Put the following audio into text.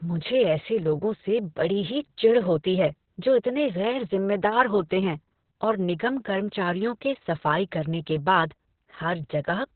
मुझे ऐसे लोगों से बड़ी ही चिढ़ होती है जो इतने गैर ज़िम्मेदार होते हैं और निगम कर्मचारियों के सफाई करने के बाद हर जगह